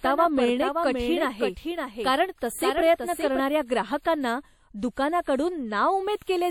परतावा मिळणे कठीण आहे, कारण तसे प्रयत्न करणाऱ्या ग्राहकांना दुकानाकडून नाउमेद केले